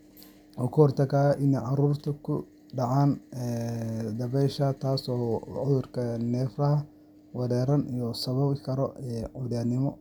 wuxuu ka hortagaa in carruurtu ku dhacaan dabaysha, taas oo ah cudur neerfaha weerara oo sababi kara curyaannimo